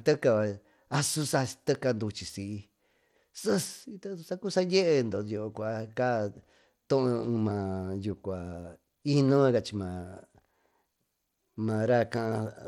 maateca yucua asu sasi teca duchi siy sate sakuvi saandyedo cua caa tooyo eemmaá ino yucua cachi mara kaa